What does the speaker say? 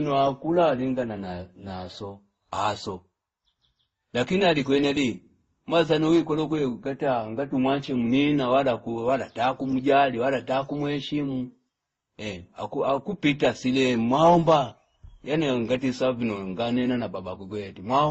uno wakulawalingana na so aso lakini yalikwene liumazana wikolo kwene ngoti mwache munina na wala atakumujali wala kumweshimu eh, akupata sile mwaombamyani ngati isawa vino anganena na babakwe kweni ati